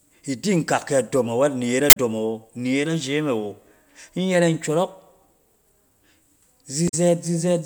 I di nkak kɛ adom awɛt ininyet adom awo, ininyet aje me awo. in yɛrɛ nkyɔrɔk